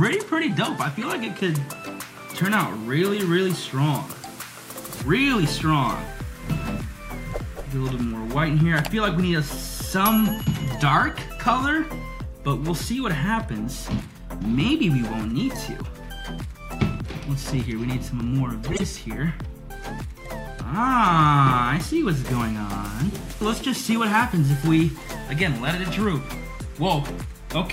pretty dope. I feel like it could turn out really, really strong. Really strong. Get a little bit more white in here. I feel like we need a, some dark color, but we'll see what happens. Maybe we won't need to. Let's see here, we need some more of this here. Ah, I see what's going on. Let's just see what happens if we, again, let it droop. Whoa, okay.